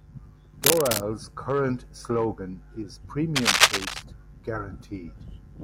Doral's current slogan is Premium Taste, Guaranteed.